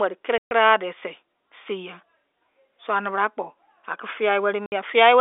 weri kiri kiri ya sein seigha. So anibra kpo fiyai werimiya fiyai